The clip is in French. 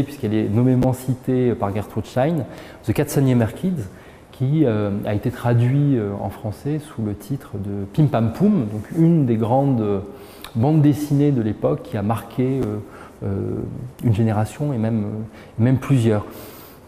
puisqu'elle est nommément citée par Gertrude Stein, The Cat Kids, qui euh, a été traduit euh, en français sous le titre de Pim Pam Poum, donc une des grandes euh, bandes dessinées de l'époque qui a marqué une génération et même, même plusieurs.